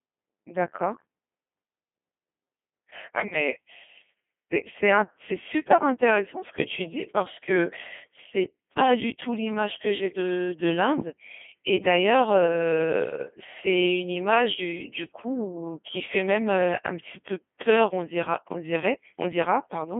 d'accord. Ah, mais c'est c'est un- c'est super intéressant ce que tu dis parce que c'est pas du tout l'image que j'ai de, de l'Inde. Et d'ailleurs, euh, c'est une image du, du coup où- qui fait même euh, un petit peu peur, on dira, on dirait, on dira, pardon.